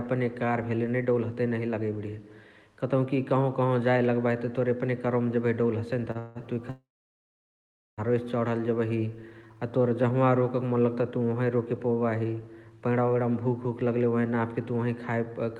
कार भेले नै डौल हतइ नहिया लगइ बणिहे । कतउकी कहवा कहवा जयी लगबाही तोर एपने करवमा जेबही डौल हसइनत तुइ घरवसे चण्हल जेबही अ तोर जहवा रोकके मन लगताउ तुइ ओहवही रोके पौबाही । पैणावा वैणावमा भुख उख लगले नाभके तुइ ओहवही नाभके